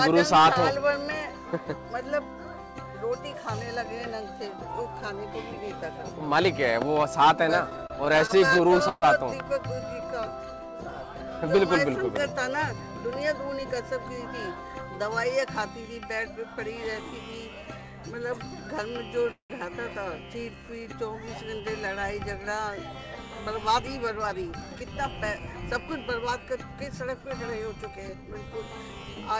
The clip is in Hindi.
गुरु साथ हो में मतलब रोटी खाने लगे नंग से वो खाने को भी नहीं तक मालिक है वो साथ है ना और ऐसे ही गुरु साथ हो बिल्कुल तो बिल्कुल करता ना दुनिया दूनी कर सकती थी दवाइयाँ खाती थी बेड पे पड़ी रहती थी मतलब घर में जो रहता था चीट पीट चौबीस घंटे लड़ाई झगड़ा बर्बादी बर्बादी कितना सब कुछ बर्बाद करके सड़क पे खड़े हो चुके हैं बिल्कुल